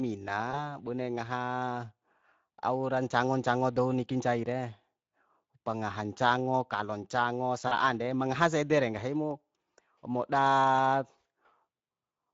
mina bune ngaha au ra ncango ncango dou niki ncai re pangaha ncango kalo ncango sara'a de ma ngahas ede re nggahi mu moda